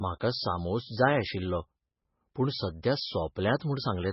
म्हाका सामोस जाय आशिल्लो, पूण सद्या सोंपल्यात म्हूण सांगलें